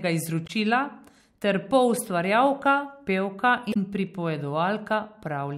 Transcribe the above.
izročila ter poustvarjalka, pevka in pripovedovalka pravljic.